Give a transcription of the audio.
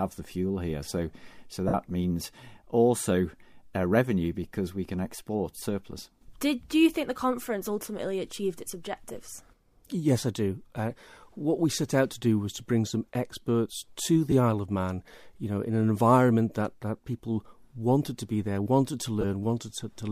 have the fuel here so so that means also uh, revenue because we can export surplus did do you think the conference ultimately achieved its objectives Yes, I do. Uh, what we set out to do was to bring some experts to the Isle of Man, you know, in an environment that, that people wanted to be there, wanted to learn, wanted to, to